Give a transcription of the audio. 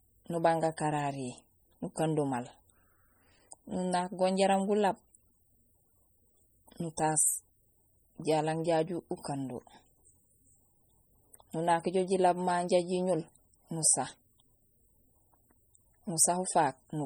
nubang gakararihi, nukando maal, nunaak go jaraam gulaab, nutaas jalang jaju ukando, nunaakjo jilaab maa jaa jiñul, nusá, nusá ufaak